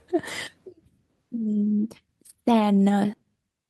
Ừm, sàn ờ,